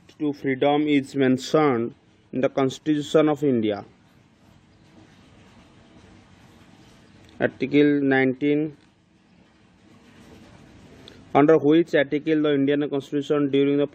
to freedom is mentioned in the Constitution of India. Article 19 under which article the Indian Constitution during the